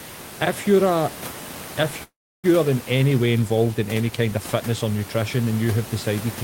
if you're a if you are in any way involved in any kind of fitness or nutrition and you have decided to